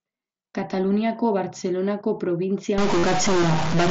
Kataluniako Bartzelonako probintzian kokatzen da,